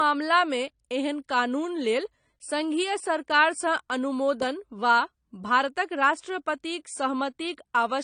मामलामे ऐहन कानून लेल संघीय सरकारसँ अनुमोदन वा भारतक राष्ट्रपतिक सहमतिक